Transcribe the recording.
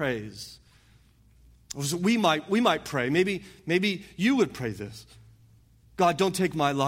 praise. So we might, we might pray. Maybe, maybe you would pray this God, don't take my